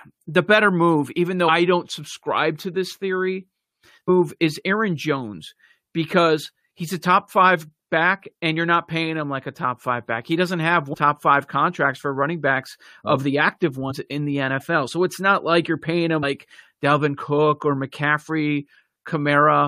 the better move, even though I don't subscribe to this theory. move is Aaron Jones because he's a top five back and you're not paying him like a top five back. He doesn't have top five contracts for running backs of the active ones in the NFL. So it's not like you're paying him like Dalvin Cook or McCaffrey, Kamara